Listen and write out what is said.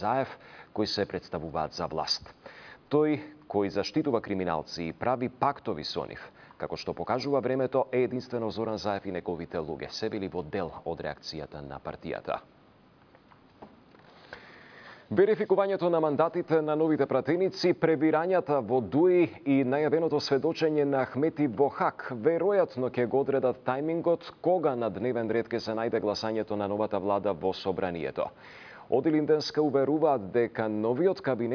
Заев, кои се представуваат за власт. Тој кој заштитува криминалци и прави пактови со нив, како што покажува времето, е единствено Зоран Заев и неговите луѓе, се били во дел од реакцијата на партијата. Верификувањето на мандатите на новите пратеници, пребирањата во ДУИ и најавеното сведочење на Ахмети Бохак веројатно ќе го одредат тајмингот кога на дневен ред ке се најде гласањето на новата влада во Собранието. Одилинденска Илинденска уверуваат дека новиот кабинет